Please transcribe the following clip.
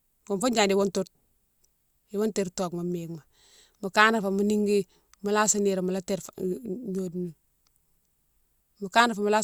wonfo yadi wo toure, iwo tire togouma mike ma, mo kanrafo mo nigui, mo lasi nirema la tirfoni, gnodiouma, mo kanrafo ma lasi